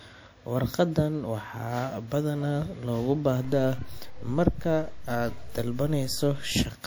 Warqaddan waxaa badanaa looga baahdaa marka aad dalbaneyso shaqo,